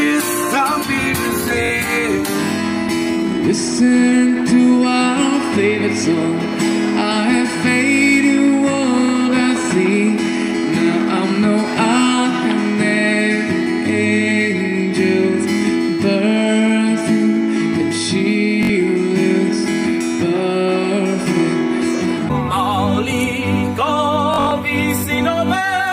be something to say. Listen to our favorite song.